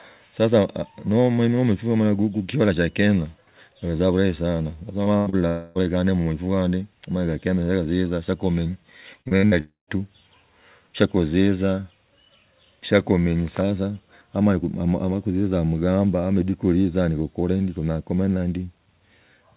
Sasa nomenyakui amalaya ke chibala chio kenya obetze bulahi sana. Sasa maha embulakho khulegane muefwane shibala tzia kenya shakizizaa shakumenyi limenya shiakuzizaa, shiakumenya sasa ama ziakuzizaa mukamba ama lidaku liiza nigukule ndi kunyala kumenya ndi